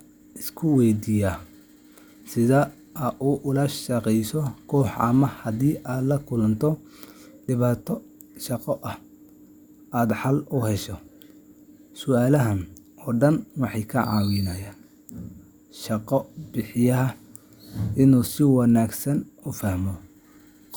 iska weydiiyaa sida aad ula shaqeyso koox, ama haddii aad la kulantay dhibaato shaqo oo aad xal u heshay. Su’aalahan oo dhan waxay ka caawiyaan shaqo-bixiyaha inuu si wanaagsan u fahmo